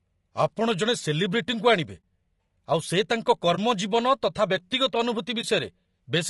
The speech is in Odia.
ଆପଣ ଜଣେ ସେଲିବ୍ରିଟିଙ୍କୁ ଆଣିବେ ଆଉ ସେ ତାଙ୍କ କର୍ମଜୀବନ ତଥା ବ୍ୟକ୍ତିଗତ ଅନୁଭୂତି ବିଷୟରେ ବେଶୀ